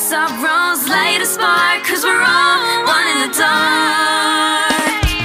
sorrows Light a spark cause we're all one in the